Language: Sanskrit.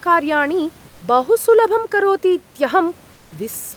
बहु सुलभं करोतीत्यहं विस्मितः